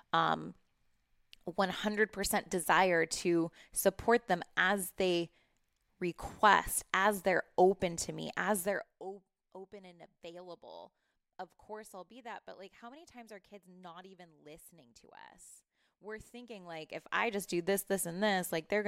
um, 100% desire to support them as they request, as they're open to me, as they're op- open and available. Of course, I'll be that, but like, how many times are kids not even listening to us? We're thinking, like, if I just do this, this, and this, like, they're